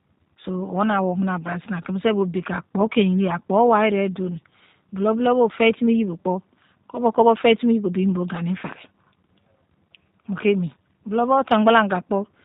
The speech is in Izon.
omini awu bai. baresein nai kimiser ser a beke akpo ki eyain yue akpobri warder douni boloube waike kopa kopa feitimi jubo kpo gani faidei bolon bolou afancybalanga akpo